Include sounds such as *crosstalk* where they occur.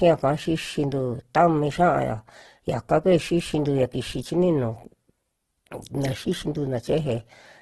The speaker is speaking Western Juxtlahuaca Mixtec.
xiaka xixintu tami xia'aya, yaka kuyia xixintu ya kixi chi ninu *noise* xixintu na cheje,